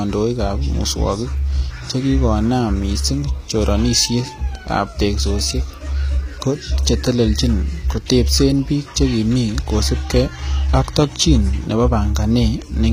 kondoik ab muswogik chekikonaam mising choranosiek ab teksosiek ko chetelechin, kotebsen bik che kimi kosiibge ak tokyin nebo panganey